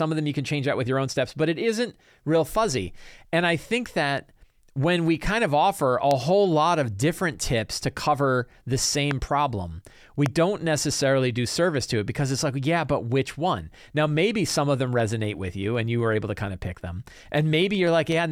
some of them you can change out with your own steps, but it isn't real fuzzy. And I think that when we kind of offer a whole lot of different tips to cover the same problem, we don't necessarily do service to it because it's like, yeah, but which one? Now, maybe some of them resonate with you and you were able to kind of pick them. And maybe you're like, yeah,